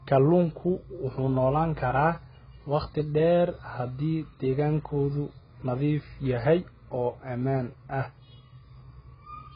Kalluunku wuxuu noolaan karaa wakhti dheer haddii deegaankoodu nadiif yahay oo ammaan ah.